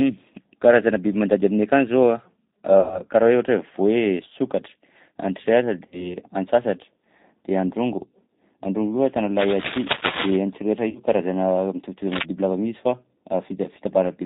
Huh! Karazana biby mandady aminay akany zao a, karaha hoe ohatra hoe voay, sokatra, antririàtra antsasatra, de androngo, androngo io tanalahy aty, de antsiriàtra karazana mitovitovy aminà bibilava mi izy fa fita- fitambara